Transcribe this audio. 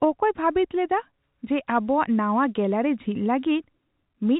ᱚᱠᱚᱭ ᱵᱷᱟᱹᱵᱤᱛ ᱞᱮᱫᱟ ᱡᱮ ᱟᱵᱚᱣᱟᱜ ᱱᱟᱶᱟ ᱜᱮᱞᱟᱨᱤ ᱡᱷᱤᱡ ᱞᱟᱹᱜᱤᱫ